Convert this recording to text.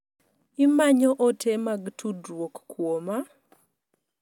Imanyo ote mag tudruok kuoma?